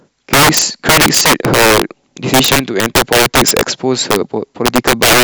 critics said her decision to enter politics exposed her political bias